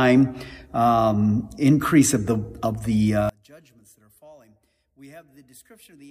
um, increase of the of the uh, judgments that are falling. We have the description of the